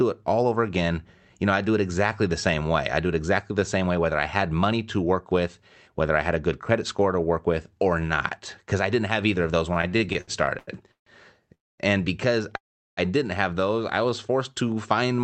do it all over again, you know, I do it exactly the same way. I do it exactly the same way, whether I had money to work with, whether I had a good credit score to work with or not, because I didn't have either of those when I did get started. And because I didn't have those, I was forced to find